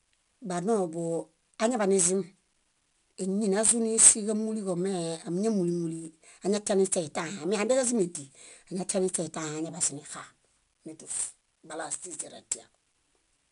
Banoo bóo añaḃanizim. Éñi nezuni síġamuliġo mee ámiñamulimuli añatian iśeitãhe, ámihandeġazimedi, añatian iśeitãhe añaḃasinixaa, nidus bala sízœr etia.